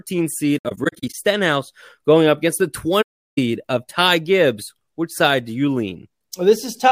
13 seed of Ricky Stenhouse going up against the 20 seed of Ty Gibbs. Which side do you lean? Well, this is tough.